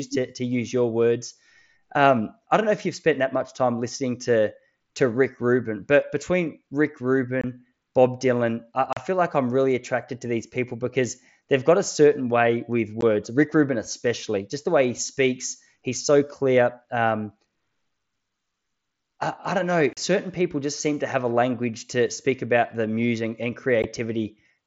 to to use your words. Um, I don't know if you've spent that much time listening to to Rick Rubin. But between Rick Rubin, Bob Dylan, I, I feel like I'm really attracted to these people because they've got a certain way with words. Rick Rubin, especially, just the way he speaks, he's so clear. Um, I, I, don't know. Certain people just seem to have a language to speak about the musing and creativity